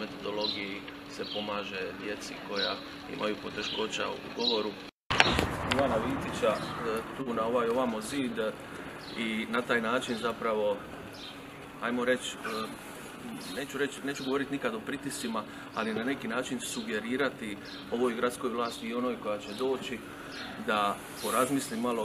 metodologiji se pomaže djeci koja imaju poteškoća u govoru. Ivana Vitića e, tu na ovaj ovamo zid e, i na taj način zapravo, ajmo reći, e, neću, reći, neću govoriti nikad o pritisima, ali na neki način sugerirati ovoj gradskoj vlasti i onoj koja će doći da porazmisli malo